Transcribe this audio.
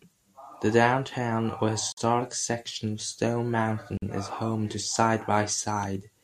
The Downtown or Historic section of Stone Mountain is home to Side By Side.